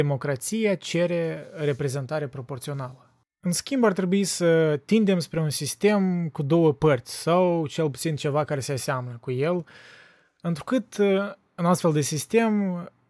democrația cere reprezentare proporțională. În schimb, ar trebui să tindem spre un sistem cu două părți sau cel puțin ceva care se aseamnă cu el, întrucât în astfel de sistem